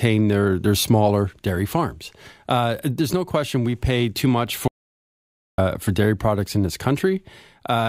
their, their smaller dairy farms. Uh, there's no question we pay too much uh, for dairy products in this country, uh,